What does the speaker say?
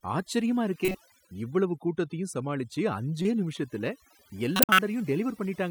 ஆச்சரியமா இருக்கே! இவ்வளவு கூட்டத்தையும் சமாளிச்சு அஞ்சே நிமிஷத்துல எல்லா ஆர்டரையும் டெலிவர் பண்ணிட்டாங்களே!